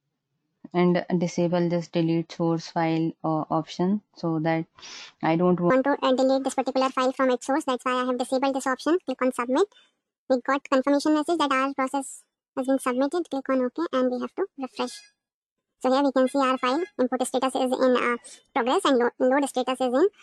and disable this delete source file uh, option so that I don't want to uh, delete this particular file from its source that's why I have disabled this option click on submit we got confirmation message that our process has been submitted click on ok and we have to refresh so here we can see our file import status is in uh, progress and load, load status is in